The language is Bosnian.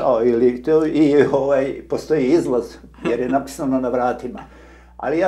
ili to, i ovaj, postoji izlaz, jer je napisano na vratima. Ali ja